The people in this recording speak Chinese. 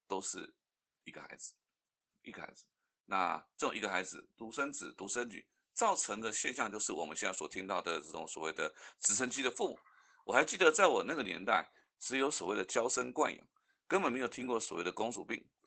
都是一个孩子，一个孩子。那这种一个孩子，独生子、独生女，造成的现象就是我们现在所听到的这种所谓的直升机的父母。我还记得在我那个年代，只有所谓的娇生惯养，根本没有听过所谓的公主病。